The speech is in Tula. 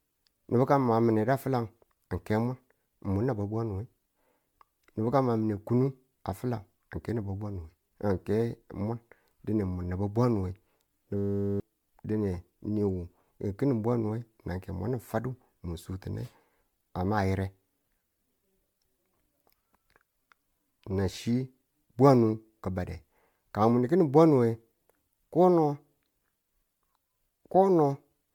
nubu ka ma mune ka fi̱lan nike mun mwun naba bwane nubu ka man nge kunu a filan nge ke naba bwanu nge ke mwan dine mwa naba bwanu nge nubu dine dine wu ng kinin bwanu nge nan ke mwan fadu mu sutune a ma yire, nan chi bwanu ki̱bade ka mwan ki̱nin bwanu nge ko no ko no